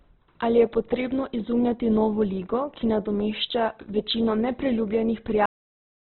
Ali je potrebno izumljati novo ligo, ki nadomešča večino nepriljubljenih